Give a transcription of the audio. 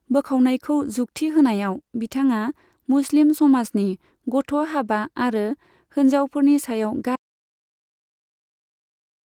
बोखावनायखौ जुगथि होनायाव, बिथाङा मुस्लिम समाजनि गथ' हाबा आरो होनजावफोरनि सायाव